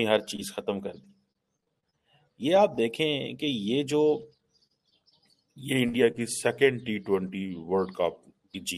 ही हर चीज़ ख़त्म कर दी ये आप देखें कि ये जो ये इंडिया की second T twenty world cup की